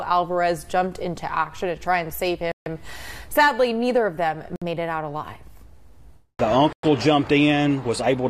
Alvarez, jumped into action to try and save him. Sadly, neither of them made it out alive. The uncle jumped in, was able